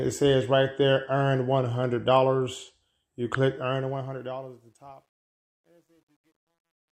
it says right there earn $100. You click earn $100 at the top and it says you get $100